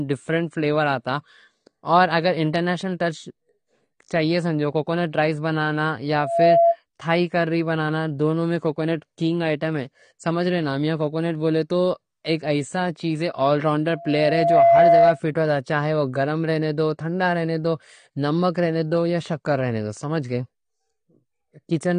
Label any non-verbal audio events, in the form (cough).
ڈیفرنٹ فلیور آتا۔ یا اگر انٹرنیشنل ٹچ (hesitation) چاہیے، سمجھو کوکنٹ رائس بنانا یا پھر تھائی کری بنانا، دونوں میں کوکنٹ کِنگ آئٹم ہے، سمجھ رہے نا میاں۔ کوکنٹ بولے تو (hesitation) ایک ایسا چیز ای آل راؤنڈر پلیئر ہے جو ہر جگہ فِٹ وِت اچھا ہے، وہ گرم رہنے دو، ٹھنڈا رہنے دو، نمک رہنے دو یا شکر رہنے دو، سمجھ گئے؟ کچن